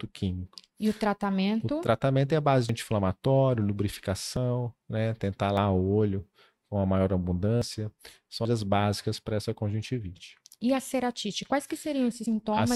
químico. E o tratamento? O tratamento é a base anti-inflamatório, lubrificação, né, tentar lavar o olho com a maior abundância, são medidas básicas para essa conjuntivite. E a ceratite? Quais que seriam esses sintomas